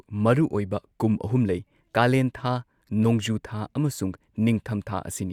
ꯃꯔꯨꯑꯣꯏꯕ ꯀꯨꯝ ꯑꯍꯨꯝ ꯂꯩ ꯀꯥꯂꯦꯟ ꯊꯥ, ꯅꯣꯡꯖꯨ ꯊꯥ ꯑꯃꯁꯨꯡ ꯅꯤꯡꯊꯝ ꯊꯥ ꯑꯁꯤꯅꯤ꯫